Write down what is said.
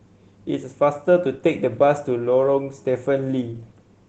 it's faster to take the bus to Lorong Stephen Lee